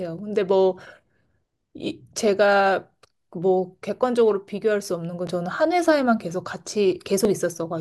근데 뭐 이, 제가 뭐 객관적으로 비교할 수 없는 건 저는 한 회사에만 계속 같이 계속